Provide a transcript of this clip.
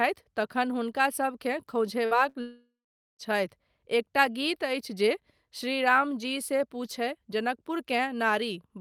छथि तखन हुनका सभकेँ खौंझयबाक छथि, एकटा गीत अछि जे 'श्री राम जी से पुछय जनकपुरकेँ नारी